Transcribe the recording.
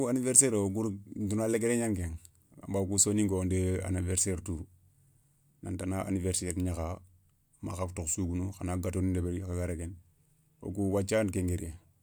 anniverassairé wo kou douna léguéré gnani kéηa bawokou soninko nti anniversaire tou nanta na anniversaire gnakha ma khaga tokho sougounou khana gateauni ndébéri khaga réguéné wokou wathiani ken nguéri